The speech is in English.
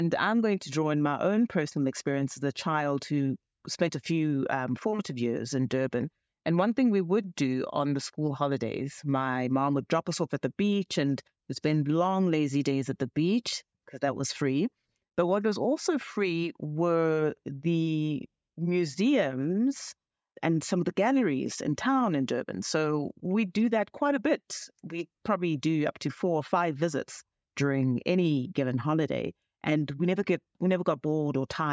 I'm going to draw in my own personal experience as a child who spent a few um, formative years in Durban. And one thing we would do on the school holidays, my mom would drop us off at the beach and we'd spend long, lazy days at the beach because that was free. But what was also free were the museums and some of the galleries in town in Durban. So we do that quite a bit. We probably do up to four or five visits during any given holiday. And we never get we never got bored or